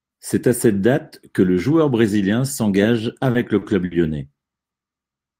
C'est à cette date que le joueur brésilien s'engage avec le club lyonnais.